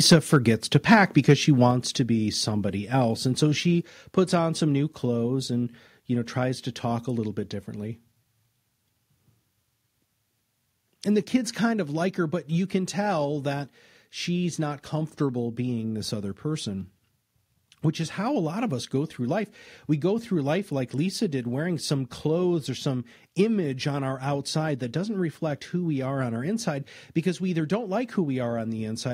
Lisa forgets to pack because she wants to be somebody else. And so she puts on some new clothes and, you know, tries to talk a little bit differently. And the kids kind of like her, but you can tell that she's not comfortable being this other person which is how a lot of us go through life. We go through life like Lisa did, wearing some clothes or some image on our outside that doesn't reflect who we are on our inside because we either don't like who we are on the inside